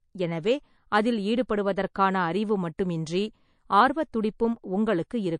எனவே அதில் ஈடுபடுவதற்கான அறிவு மட்டுமின்றி ஆர்வத் துடிப்பும் உங்களுக்கு